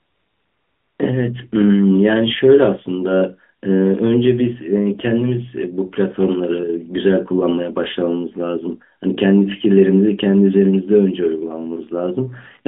Evet, hmm, yani şöyle aslında e, önce biz e, kendimiz e, bu platformları güzel kullanmaya başlamamız lazım. Hani kendi fikirlerimizi kendi üzerimizde önce uygulamamız lazım.